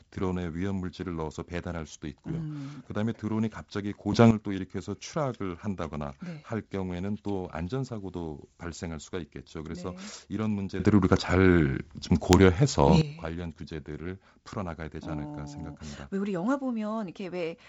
드론에 위험 물질을 넣어서 배단할 수도 있고요. 음. 그다음에 드론이 갑자기 고장을 또 일으켜서 추락을 한다거나 네. 할 경우에는 또 안전 사고도 발생할 수가 있겠죠. 그래서 네. 이런 문제들을 우리가 잘 좀 고려해서 네. 관련 규제들을 풀어나가야 되지 않을까 어. 생각합니다. 왜 우리 영화 보면 이렇게 왜